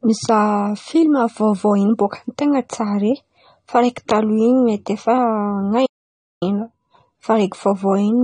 Mizaha filma vaovao in̈y bôka no ten̈a tsara ai. Fa araiky taloha in̈y mety efa maha an-ten̈a. Fa araiky vaovao iny